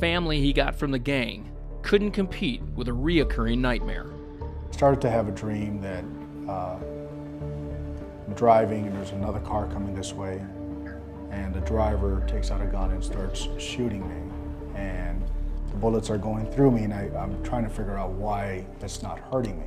family he got from the gang couldn't compete with a reoccurring nightmare. I started to have a dream that uh, I'm driving and there's another car coming this way, and the driver takes out a gun and starts shooting me, and the bullets are going through me, and I, I'm trying to figure out why it's not hurting me.